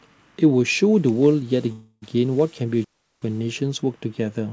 IT will show the world yet again what can be when nations work together